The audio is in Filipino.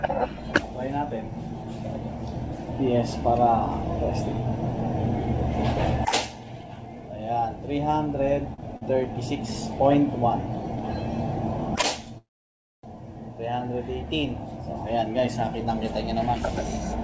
Ayan. Try natin. Yes, para testing. Ayan, 336.1. 318. So, ayan guys, nakitang-kita nyo naman.